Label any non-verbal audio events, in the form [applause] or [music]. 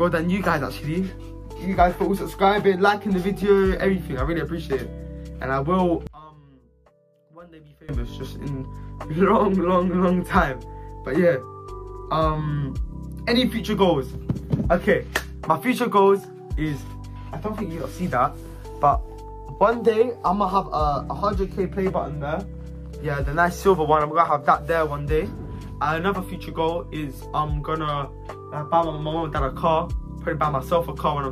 God and you guys actually. You guys for all subscribing, liking the video, everything. I really appreciate it. And I will um one day be famous just in [laughs] long, long, long time. But yeah. Um any future goals. Okay, my future goals is I don't think you'll see that, but one day I'm gonna have a 100k play button there. Yeah, the nice silver one. I'm gonna have that there one day another future goal is I'm gonna uh, buy my mom and dad a car, probably buy myself a car when I'm